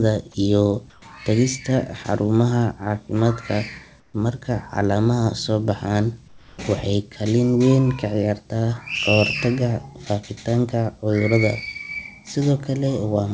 iyo tagista xarumaha caafimaadka marka calaamaduhu soo baxaan waxay kaalin weyn ka ciyaartaa kahortagga faafitaanka cudurrada. Sidoo kale waa